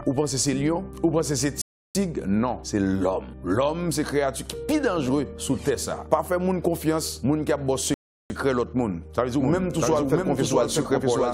Ou pensez c'est lion, ou pensez c'est tigre, non, c'est l'homme. L'homme c'est créature qui plus dangereux sous terre ça. Pas faire mon confiance, mon qui a bon secret l'autre monde. Ça veut dire ou même tout soit faire confiance ou le secret pour là,